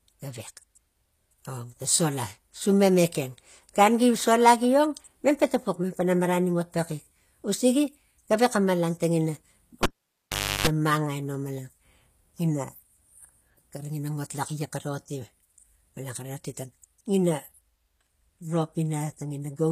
ong ta sola sumem exeng gan gi sola gi ong mem pe tapux mem pe marani ngot paxin usigi gavexa malan tangina ina mang aino malan ngina ngot laxliax xara oti ngina rop ina ngina gaus